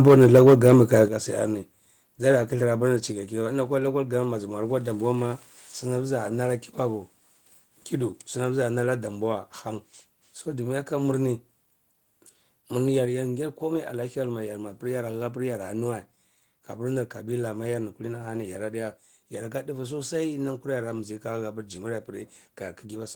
pir nir local government kaka shiyar ni zidigya ketir nam chekekeh wa eni akwa local government maji mur akwa damboa ma sinam tija na ana kubaku kidu. Sinam the na ana damboa han so dumin kanyar mur ni murni yar gyarn koma ana hyel mai apir yara nuweh apir nir kabila mapir yarni kulini hani yaradiya yar ka dufu sosai nam kura yaradi kamizi ka jimerch ka yar kigiba si